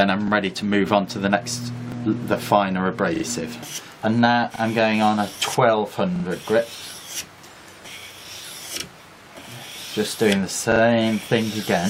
then I'm ready to move on to the next the finer abrasive. And now I'm going on a 1200 grit. Just doing the same thing again.